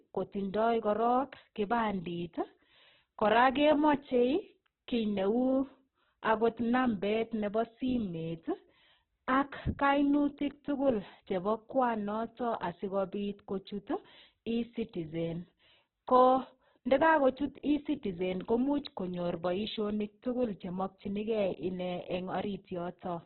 kotindoi korok kipandit kora kemochei kii neu akot nambet nebo simet ak kainutik tugul chebo Kwan notok asikobit kochut ecitizen ko ndikakochut ecitizen ko muuch konyor boishonik tugul chemokchinigei ine eng' orit yoto